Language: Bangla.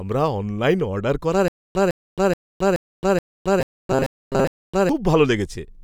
আমরা অনলাইন অর্ডার করার খুব ভালো লেগেছে।